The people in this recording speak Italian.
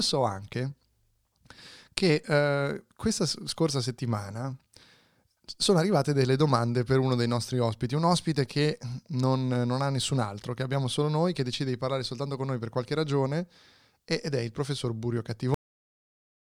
so anche che eh, questa scorsa settimana sono arrivate delle domande per uno dei nostri ospiti, un ospite che non, non, ha nessun altro, che abbiamo solo noi, che decide di parlare soltanto con noi per qualche ragione, ed è il professor Burio Cattivoni.